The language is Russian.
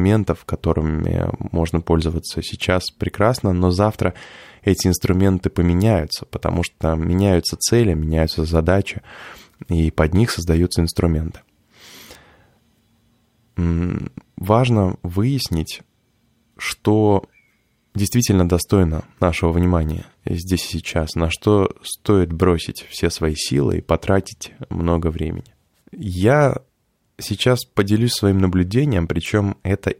инструментов, которыми можно пользоваться сейчас прекрасно, но завтра эти инструменты поменяются, потому что меняются цели, меняются задачи, и под них создаются инструменты. Важно выяснить, что действительно достойно нашего внимания здесь и сейчас, на что стоит бросить все свои силы и потратить много времени. Я сейчас поделюсь своим наблюдением, причем это